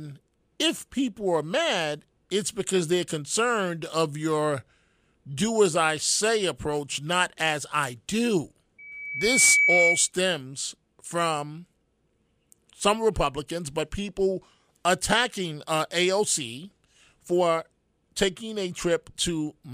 If people are mad, it's because they're concerned of your do as I say approach, not as I do. This all stems from some Republicans, but people attacking uh, AOC for taking a trip to